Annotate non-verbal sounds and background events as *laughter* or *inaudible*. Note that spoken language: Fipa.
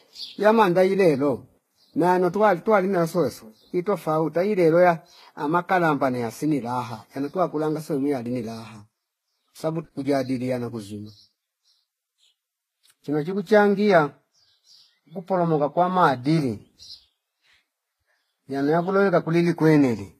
*noise* yamanga ilelo nayono tuwa- tuwalino yosweswe itofauta ileloya amakalamba neya sini laha yanutuwa kulanga sumuya lini laha sabu tuku jadiliana kuzima, *noise* chino chiku changia ngupola moka kwa maadili *noise* yano`yakuloweka kulili kweneli